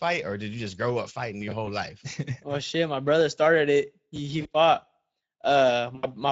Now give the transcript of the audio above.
fight or did you just grow up fighting your whole life? well, oh, shit, my brother started it. He, he fought. Uh, my